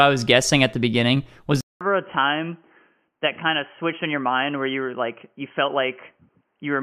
I was guessing at the beginning. Was there ever a time that kind of switched in your mind where you were like you felt like you were